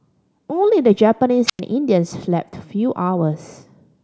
only the Japanese and Indians slept few hours